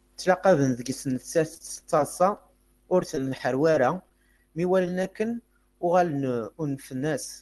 Ttlaqaben deg-s nettat tettaḍsa, ur tenḥerwa ara. Mi walan akken uɣalen unfen-as.